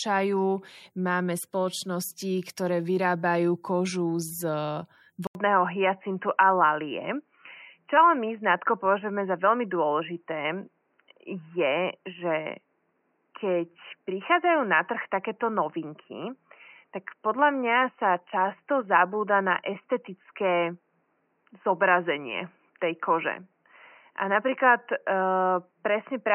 čaju, máme spoločnosti, ktoré vyrábajú kožu z eh, vodného hyacintu a lalie. Čo ale my z Natko považujeme za veľmi dôležité, je, že keď prichádzajú na trh takéto novinky, tak podľa mňa sa často zabúda na estetické zobrazenie tej kože. A napríklad e, presne